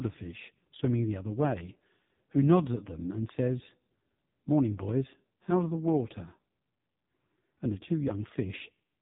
fish swimming the other way, who nods at them and says, Morning, boys, how's the water? and the two young fish